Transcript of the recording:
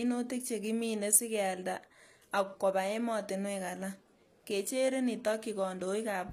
minutik chekimine sikeib kialda koba emotinwel alak, kecherin itokyi kondoik ab